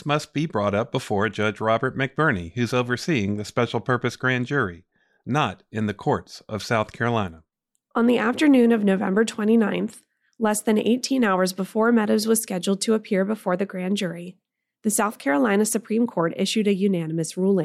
must be brought up before Judge Robert McBurney, who's overseeing the special purpose grand jury, not in the courts of South Carolina. On the afternoon of November 29th, less than 18 hours before Meadows was scheduled to appear before the grand jury, the South Carolina Supreme Court issued a unanimous ruling.